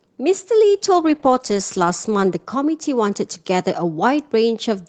Mister Lee told reporters last month the committee wanted to gather a wide range of